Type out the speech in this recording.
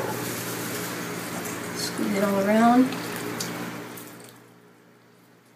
Squeeze it all around.